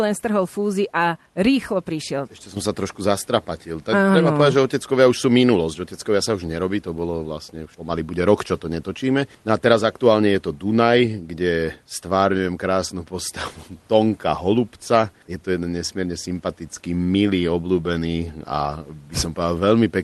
len strhol fúzi a rýchlo prišiel. Ešte som sa trošku zastrapatil, tak ano. treba povedať, že oteckovia už sú minulosť, oteckovia sa už nerobí, to bolo vlastne už pomaly bude rok, čo to netočíme. No a teraz aktuálne je to Dunaj, kde stvárňujem krásnu postavu Tonka Holubca. Je to jeden nesmierne sympatický, milý, obľúbený a by som povedal veľmi pekne